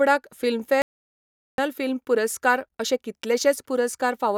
चोपडाक Filmfare film पुरस्कार अशे कितलेशेच पुरस्कार फावो